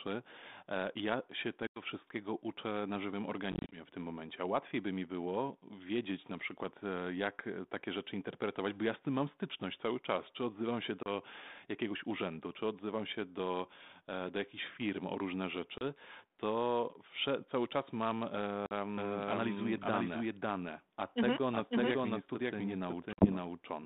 ja się tego wszystkiego uczę na żywym organizmie w tym momencie. A łatwiej by mi było wiedzieć na przykład, jak takie rzeczy interpretować, bo ja z tym mam styczność cały czas. Czy odzywam się do jakiegoś urzędu, czy odzywam się do, e, do jakichś firm o różne rzeczy, to cały czas mam, e, analizuję dane, a mhm. tego na studiach mnie niestety nie nauczono.